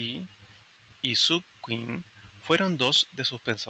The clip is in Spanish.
Yi y Su Qin fueron dos de sus